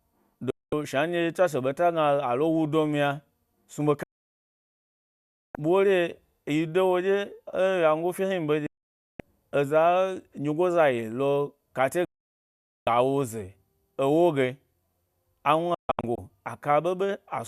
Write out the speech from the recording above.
dodo shna nɗye tswashe ɓeta gna alo wu do myna snu ɓe ka Ɓore yi dewo ɗye ẻ yango fye hni ɓe eza nyigoza yi lo-kate ga wo ze ewo ge, awna zango â ɓeɓe a